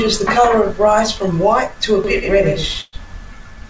the colour of rice from white to a bit reddish.